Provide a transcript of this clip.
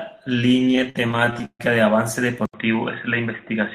línea temática de Avance Deportivo es la investigación en ciencias